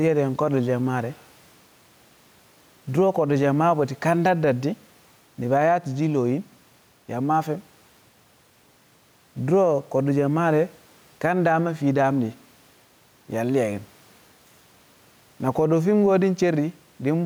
nli̱ye̱ ko̱du̱ she̱ mmaa de̱ du̱ro̱ ko̱du̱ she̱ maa bu̱ we̱ ka dadda di̱ ni̱bi̱ yang yaati̱ shi̱ a lo̱o̱ yin yang fi̱m du̱ro̱ ko̱du̱ she̱ maa de̱ ka daam a fii daam di̱ yang li̱ye̱ki̱n. Na ko̱du̱ fi̱m ko̱ di̱ ncer di̱ di̱